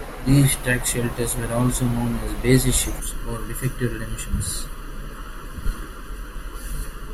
These tax shelters were also known as "basis shifts" or "defective redemptions.